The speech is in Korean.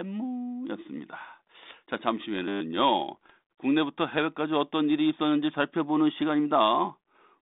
주댐무였습니다. 자, 잠시 후에는요. 국내부터 해외까지 어떤 일이 있었는지 살펴보는 시간입니다.